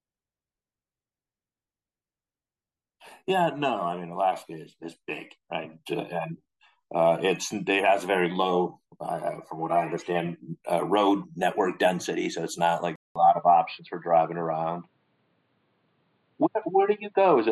Yeah, no, I mean Alaska is, is big, right? Uh, and Uh, it's it has very low, uh, from what I understand, uh, road network density, so it's not like there's a lot of options for driving around. Where, where do you go? Is